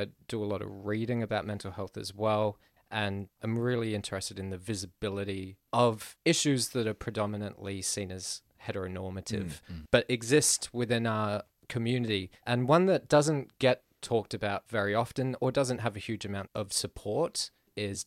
do a lot of reading about mental health as well. And I'm really interested in the visibility of issues that are predominantly seen as heteronormative, mm-hmm. but exist within our community. And one that doesn't get talked about very often or doesn't have a huge amount of support is